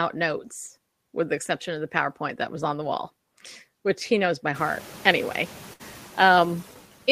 notes, with the exception of the PowerPoint that was on the wall, which he knows by heart anyway. Um,